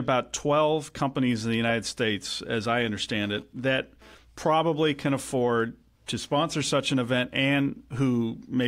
about 12 companies in the United States, as I understand it, that probably can afford to sponsor such an event and who maybe